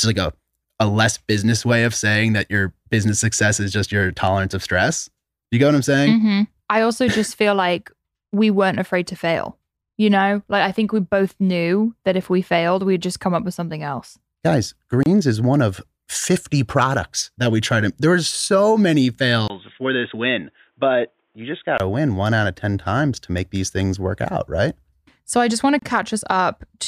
like a, a less business way of saying that your business success is just your tolerance of stress you get what i'm saying mm-hmm. i also just feel like we weren't afraid to fail you know like i think we both knew that if we failed we'd just come up with something else guys greens is one of 50 products that we tried to. There was so many fails for this win, but you just got to win one out of 10 times to make these things work out, right? So I just want to catch us up